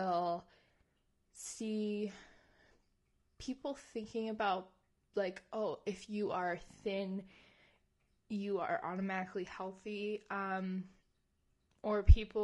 will see people thinking about, like, oh, if you are thin, you are automatically healthy. Um, or people